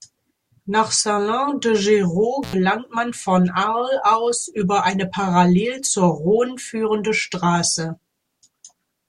Nach Salin-de-Giraud gelangt man von Arles aus über eine parallel zur Rhône führende Straße.